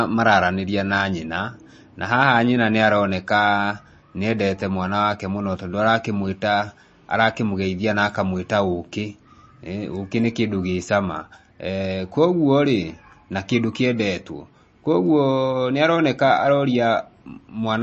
maraaranĩria na nyina, na haha nyina nĩ aroneka nĩ endete mwana wake mũno tondũ arakĩmwĩta, arakĩmũgeithia na akamũita ũũkĩ. Ũũkĩ nĩ kĩndũ gĩ cama, kwoguo rĩ, na kĩndũ kĩendetwo. Kwoguo nĩ aroneka aroria mwana